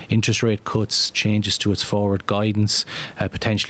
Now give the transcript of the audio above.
interest rate cuts, changes to its forward guidance, potentially